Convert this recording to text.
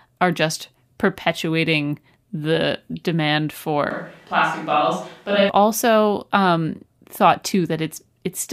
are just perpetuating the demand for plastic bottles. But I've also um, thought too that it's it's still